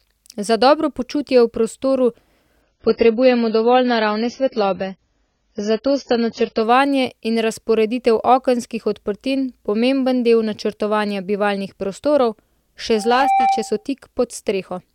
Za dobro počutje v prostoru potrebujemo dovolj naravne svetlobe, zato sta načrtovanje in razporeditev okenskih odprtin pomemben del načrtovanja bivalnih prostorov, še zlasti če so ti tik pod streho.